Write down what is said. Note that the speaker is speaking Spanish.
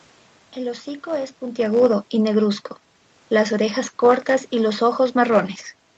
El hocico es puntiagudo y negruzco, las orejas cortas y los ojos marrones.